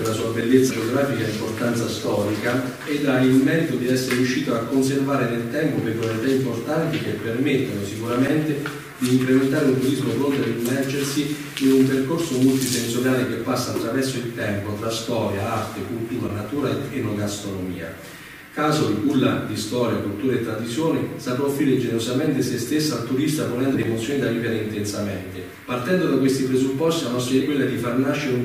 la sua bellezza geografica e importanza storica ed ha il merito di essere riuscito a conservare nel tempo peculiarità importanti che permettono sicuramente di incrementare un turismo pronto ad immergersi in un percorso multisensoriale che passa attraverso il tempo tra storia, arte, cultura, natura e enogastronomia. Caso di culla di storia, cultura e tradizioni saprà offrire generosamente se stessa al turista ponendo le emozioni da vivere intensamente. Partendo da questi presupposti la nostra è quella di far nascere un